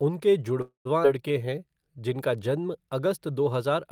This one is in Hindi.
उनके जुड़वां लड़के हैं जिनका जन्म अगस्त दो हजार